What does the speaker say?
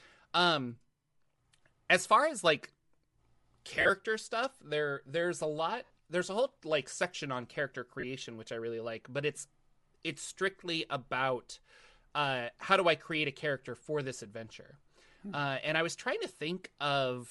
um as far as like character stuff there there's a lot there's a whole like section on character creation which i really like but it's it's strictly about uh how do i create a character for this adventure hmm. uh and i was trying to think of